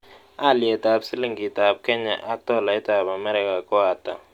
Alyetap silingiitap kenya ak tolaitap amerika ko ata